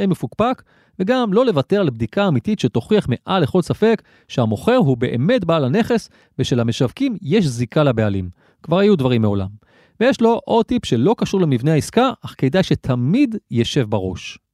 מפוקפק, וגם לא לוותר על בדיקה אמיתית שתוכיח מעל לכל ספק שהמוכר הוא באמת בעל הנכס ושלמשווקים יש זיקה לבעלים. כבר היו דברים מעולם. ויש לו עוד טיפ שלא קשור למבנה העסקה, אך כדאי שתמיד ישב בראש.